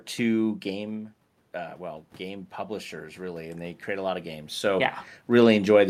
two game, uh, well, game publishers really, and they create a lot of games. So yeah. really enjoy